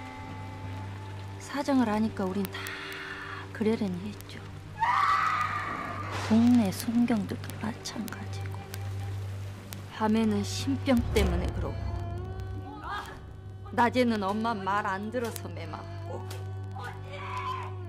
사정을 하니까 우린 다 그러려니 했죠. 동네 순경들도 마찬가지고. 밤에는 신병 때문에 그러고, 낮에는 엄마 말 안 들어서 매 맞고.